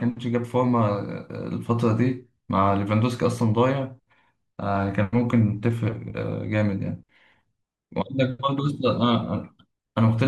كانش جاب فورمه الفتره دي مع ليفاندوسكي اصلا ضايع آه، يعني كان ممكن تفرق آه، جامد يعني وعندك برضه لسه انا انا أنا مختلف